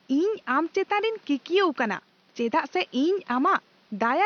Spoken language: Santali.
ᱤᱧ ᱟᱢ ᱪᱮᱛᱟᱱ ᱨᱮᱧ ᱠᱤᱠᱤᱭᱟᱹᱜ ᱠᱟᱱᱟ ᱪᱮᱫᱟᱜ ᱥᱮ ᱤᱧ ᱟᱢᱟᱜ ᱫᱟᱭᱟ